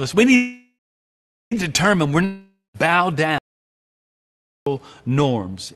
us, we need to determine we're bow down norms